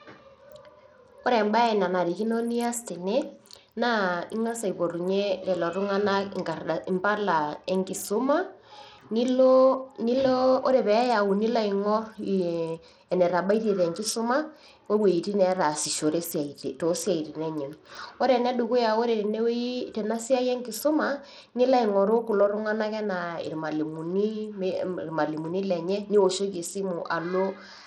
Ore embae nanarikino nias tene, naa ing'as aipotunye lelo tung'ana Impala enkisuma, nilo ore pee ilo aing'or enetabaiye te enkisuma o ewueji netaasishore to isiaitin enye. Ore ene dukuya ore tenewueji ena siai enkisuma nilo aingoru kulo tung'ana anaa ilmwalimuni lenye nioshoki esimu alo